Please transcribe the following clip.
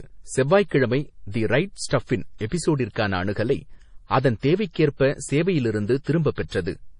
செவ்வாய்க்கிழமை the right ஸ்டஃப்பின் எபிசோடிற்கான அணுகலை அதன் தேவைக்கேற்ப சேவையிலிருந்து திரும்பப் பெற்றது.